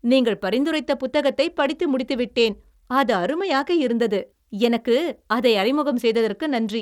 நீங்கள் பரிந்துரைத்த புத்தகத்தைப் படித்து முடித்து விட்டேன், அது அருமையாக இருந்தது. எனக்கு அதை அறிமுகம் செய்ததற்கு நன்றி.